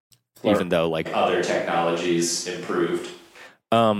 even though like other technologies improved. Um,